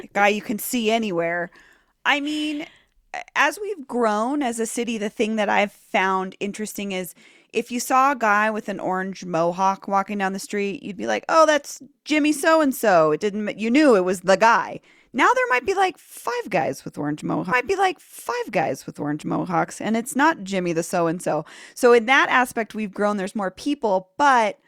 a guy you can see anywhere. I mean, as we've grown as a city, the thing that I've found interesting is if you saw a guy with an orange mohawk walking down the street, you'd be like, "Oh, that's Jimmy so and so." It didn't you knew it was the guy. Now there might be like five guys with orange mohawks, and it's not Jimmy the so and so. So, in that aspect, we've grown. There's more people, but